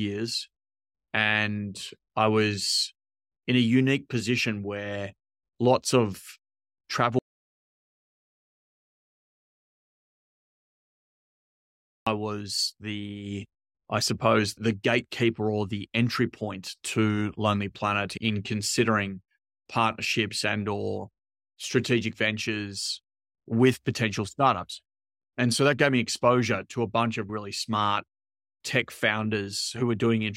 years and I was in a unique position where lots of travel I was the, I suppose, the gatekeeper or the entry point to Lonely Planet in considering partnerships and or strategic ventures with potential startups. And so that gave me exposure to a bunch of really smart tech founders who were doing